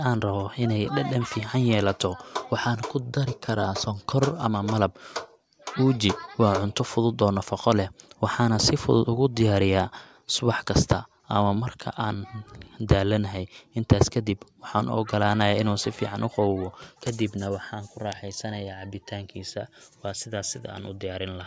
aan rabbo inay dhadhan fiican yeelato, waxaan ku dari karaa sonkor ama malab. Uji waa cunto fudud oo nafaqo leh, waxaana si fudud ugu diyaariyaa subax kasta ama marka aan daalanahay. Intaas kadib, waxaan u ogolaanayaa inuu si fiican u qaboobo, ka dibna waxaan ku raaxaystaa cabbitaankiisa ,waa sidaas sida aan u diyaarin